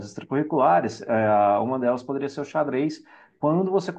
extracurriculares, eh, uma delas poderia ser o xadrez, quando você